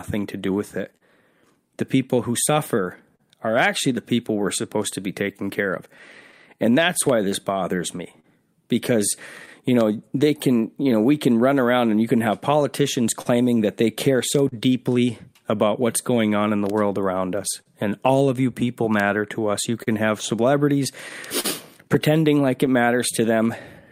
nothing to do with it. The people who suffer are actually the people we're supposed to be taking care of. And that's why this bothers me because you know they can you know we can run around and you can have politicians claiming that they care so deeply about what's going on in the world around us and all of you people matter to us you can have celebrities pretending like it matters to them